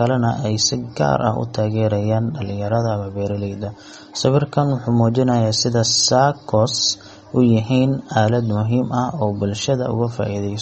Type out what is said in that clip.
kalena ay si gaar ah u taageerayaan dhalinyarada ama beeraleyda. Sawirkan wuxuu muujinayaa sida SACCOs u yihiin aalad muhiim ah oo bulshada uga faa’iideyso